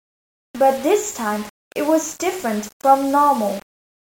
but this time it was different from normal